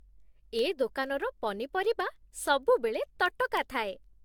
ଏ ଦୋକାନର ପନିପରିବା ସବୁବେଳେ ତଟକା ଥାଏ ।